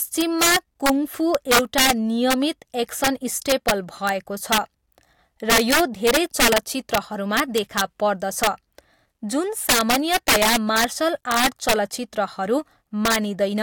पश्चिममा, kung fu एउटा नियमित एक्सन स्टेपल भएको छ, र यो धेरै चलचित्रहरूमा देखा पर्दछ जुन सामान्यतया मार्सल आर्ट चलचित्रहरू मानिँदैनन्।